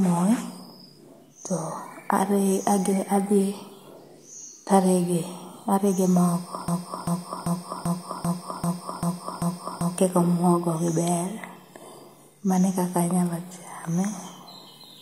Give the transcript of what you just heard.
Kasemoye, tadhi tarege, arege mogo gomuogo gi bel. Manekaka anyalo chame.